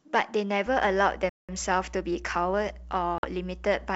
but they never allowed themselves to be cowed or limited by